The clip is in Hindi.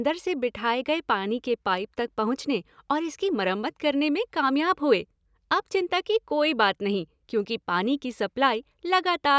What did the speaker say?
अंदर से बिठाए गए पानी के पाइप तक पहुँचने और इसकी मरम्मत करने में कामयाब हुए, अब चिंता की कोई बात नहीं क्योंकि पानी की सप्लाई लगातार